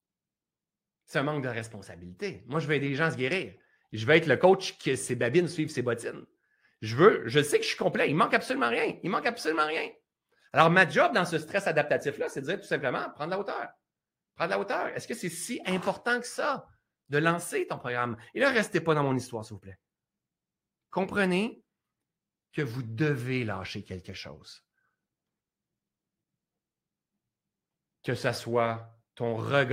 C'est un manque de responsabilité. Moi, je veux aider les gens à se guérir. Je veux être le coach que ses babines suivent ses bottines. Je veux, je sais que je suis complet. Il manque absolument rien. Il manque absolument rien. Alors, ma job dans ce stress adaptatif-là, c'est de dire tout simplement prendre la hauteur. Prendre la hauteur. Est-ce que c'est si important que ça de lancer ton programme? Et là, restez pas dans mon histoire, s'il vous plaît. Comprenez que vous devez lâcher quelque chose. que ce soit ton